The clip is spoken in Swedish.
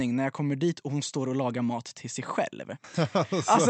när jag kommer dit och hon står och lagar mat till sig själv. Alltså. alltså